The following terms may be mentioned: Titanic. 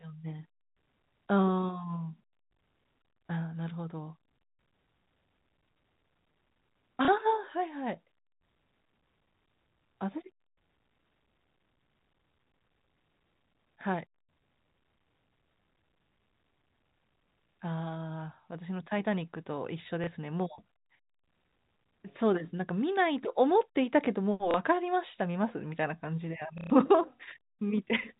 よね。あーあー、なるほど。ああ、はいはい。あそれはい。ああ、私のタイタニックと一緒ですね。もう、そうです。なんか見ないと思っていたけど、もう分かりました、見ます、みたいな感じで、あ見て。